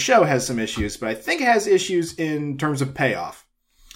show has some issues, but I think it has issues in terms of payoff.